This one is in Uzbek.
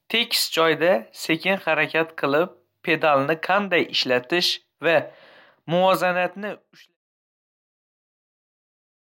tekis joyda sekin harakat qilib, pedalni qanday ishlatish va muvozanatni ushlashni o'rgataman.